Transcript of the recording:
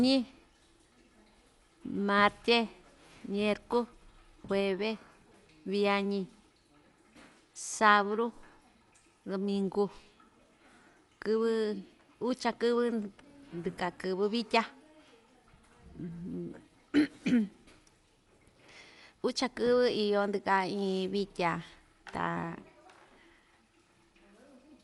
martye, ñerku, jueve, viañi, sabru, dominku kɨvɨ ucha kɨvɨ ndɨkaa kɨvɨ vitya ucha kɨvɨ iyo ndɨka iin vitya ta